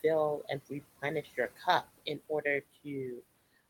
refill and replenish your cup in order to